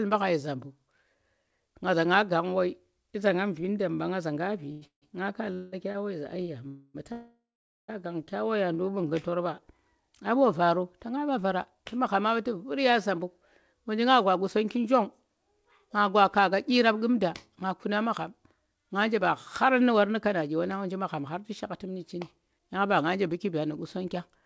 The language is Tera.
mbu ghai zambu̱k nga za nga gang wai iza ngam vin ndu̱m mɓa nga za ka vi nga kala kya wai za aiya muta gang kya wanyang ndu̱k wu khu̱lor ɓa aa mɓo varo ta nga ɓa varo tu̱ maghamma ɓa tu̱ vu̱rya zabu̱k, wonji nga gwa Qusonggi njong nga gwa kaaga ɗyirap ƙu̱m da nga kuna magham nga nje ba kharang nu̱ wor nu̱ kana ɗyi wanang wonji hartu magham shakhtim nu̱ chini yang ba nga nje mɓu̱ kiɓang nu̱ Qusongggyang